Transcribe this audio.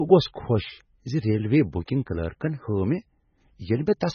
گوس خۄش زِ ریلوے بُكِنگ كلركن ہٲو مےٚ، ییلہِ مےٚ تَس